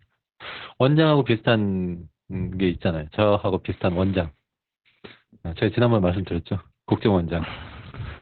원장하고 비슷한 음, 게 있잖아요. 저하고 비슷한 원장. 아, 제가 지난번에 말씀드렸죠. 국정원장.